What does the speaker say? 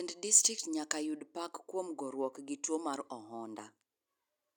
distrikt nyaka yud pak kuom goruok gi tuo mar ohonda,.